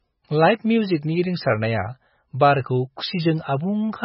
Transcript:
live मिउजिकनि रिंसारनाया बारखौ खुसिजों आबुं